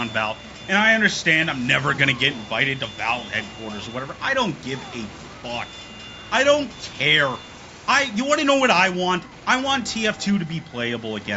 on Valve. And I understand I'm never going to get invited to Valve headquarters or whatever. I don't give a fuck. I don't care. I, you want to know what I want? I want TF2 to be playable again.